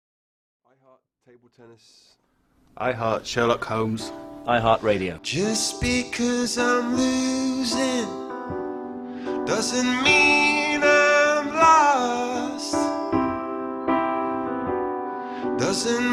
I heart table tennis. I heart Sherlock Holmes. I heart radio. Just because I'm losing doesn't mean I'm lost. Doesn't